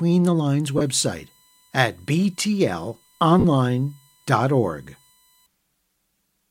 the Lines website at btlonline.org.